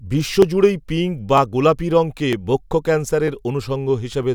বিশ্বজুড়েই, pink বা গোলাপি রঙকে বক্ষ ক্যানসারের, অনুষঙ্গ হিসাবে